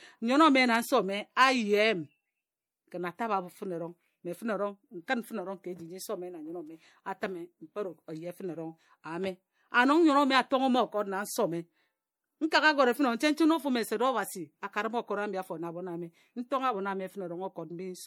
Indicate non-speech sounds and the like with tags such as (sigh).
nnyen ome na nse ome a yem kǝn a tabhe abho fǝne erong mme fǝne erong n kǝn fǝne erong ka eji nji nn yen ome na nse o me a tǝme n kpet o ye fǝne erong ame an (unintelligible) nong nnyen ome a tonghe on okot na nse ome n kagha agore chenchen ofu m se de Obhasi a kare m okot ambi afo na abhon ame n tonghe abhon ame fǝne erong okot mbi nse